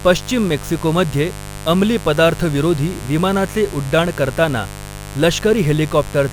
पश्चिम मेक्सिकोमध्ये अंमली पदार्थविरोधी विमानाचे उड्डाण करताना लष्करी हेलिकॉप्टरचा